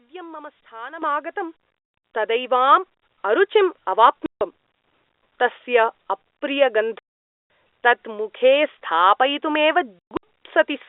खाद्यं मम स्थानम् आगतम् तदैवाम् अरुचिं अवाप्नवम्। तस्य अप्रियगन्धः तत् मुखे स्थापयितुमेव जुगुप्सति